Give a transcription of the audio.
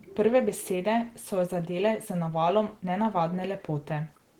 Prve besede so jo zadele z navalom nenavadne lepote.